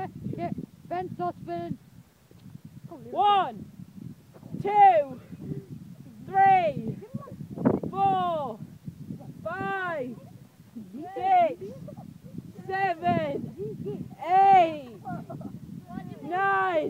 yeah, Ben's not spinning.